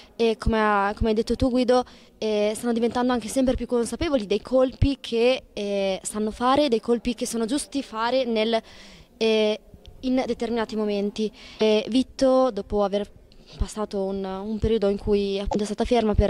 come, hai detto tu Guido, stanno diventando anche sempre più consapevoli dei colpi che sanno fare, dei colpi che sono giusti fare nel, in determinati momenti. E Vitto, dopo aver passato un, un periodo in cui appunto, è stata ferma per